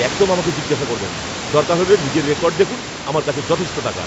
একদম আমাকে জিজ্ঞেস করবেন না। দরকার হলে নিজের রেকর্ড দেখুন। আমার কাছে যথেষ্ট টাকা